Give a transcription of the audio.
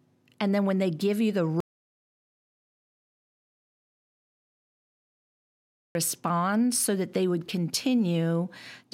And then when they give you the raw respond so that they would continue